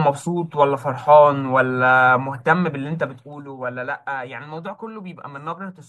مبسوط ولا فرحان ولا مهتم باللي انت بتقوله ولا لأ يعني الموضوع كله بيبقى من نبرة